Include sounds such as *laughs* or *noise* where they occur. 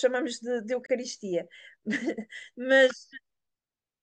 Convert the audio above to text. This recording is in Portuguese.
chamamos de, de Eucaristia. *laughs* mas